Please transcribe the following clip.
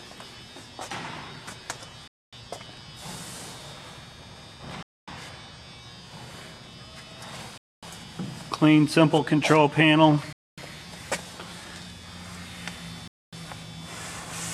clean, simple control panel.